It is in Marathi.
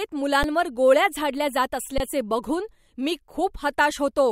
मुलांवर गोळ्या झाडल्या जात असल्याचे बघून मी खूप हताश होतो.